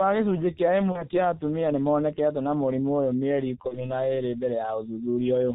wa gĩcunjĩ kĩa ĩmwe kĩa atumia nĩ monekete na mũrimũ ũyũ mĩeri ikũmi na ĩĩrĩ mbere ya ũthuthuria ũyũ